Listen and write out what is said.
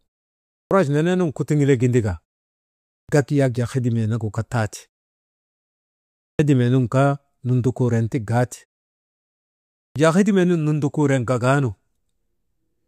furach neneenun kutugule gindaka, gak yak hedimee nagu kaa taate. Hedimee nun kaa nundukuure ti gaate, wujaa hedimee nun nundukuure gagaanu,